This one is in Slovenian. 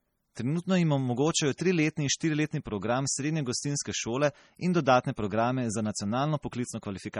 Trenutno jim omogočajo triletni in štiriletni program srednje gostinske šole in dodatne programe za nacionalno poklicno